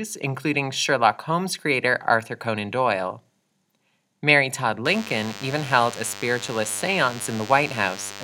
including Sherlock Holmes creator Arthur Conan Doyle. Mary Todd Lincoln even held a spiritualist seance in the White House,